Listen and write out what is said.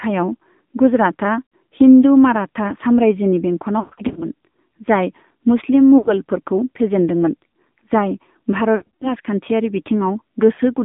जौथायाव, गुजरातआ हिन्दु माराठा साम्रायजोनि बेंखनाव फैदोंमोन, जाय मुस्लिम मुगलफोरखौ फेजेन्दोंमोन, जाय भारतनि राजखान्थियारि बिथिङाव गोसो